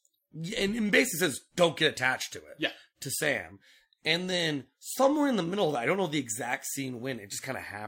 Yeah, and, and basically says, don't get attached to it. Yeah. To Sam. And then somewhere in the middle of that, I don't know the exact scene when, it just kind of